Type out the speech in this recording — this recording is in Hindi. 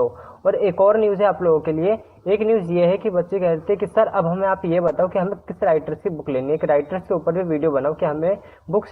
तो और एक और न्यूज़ है आप लोगों के लिए एक न्यूज़ ये है कि बच्चे कहते हैं कि सर अब हमें आप ये बताओ कि हमें किस राइटर्स की बुक लेनी है कि राइटर्स के ऊपर भी वीडियो बनाओ कि हमें बुक्स